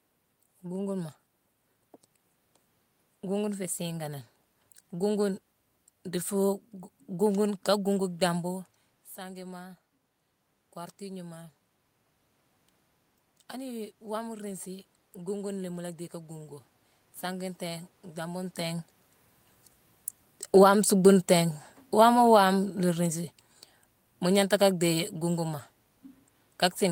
Guuguma, guugune féé siiganane. Guugune dii fuu-gu-guugune ka guugu dambu, sangima, kuwartignama, ani waama riingsi, guunguna mu la déye ka guungu. Sangi ntéé, dambu ntéégh, waame nsuuckbu ntéégh. Waamo waame la riingsi, mu gnanghta ka dhéye guunguma ka siinghtane